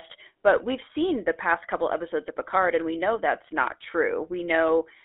But we've seen the past couple episodes of Picard, and we know that's not true. We know